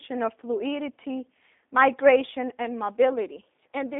of fluidity, migration, and mobility. And